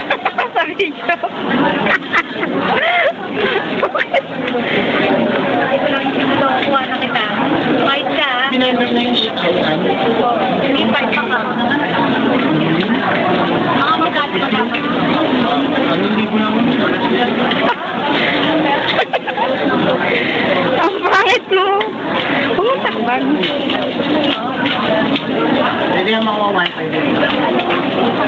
sa video. Ito lang yung kuha na kita. Kahit ka. Binayos na yung shit. Hindi, kahit pa ka. Mga magkati pa dapat. Anong libo lang? Ang pangit mo. Pumunta ka ba? Pwede yung mga wifi dito.